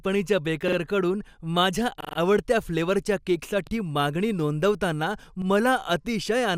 बालपणीच्या बेकरकडून माझ्या आवडत्या फ्लेवरच्या केकसाठी मागणी नोंदवताना मला अतिशय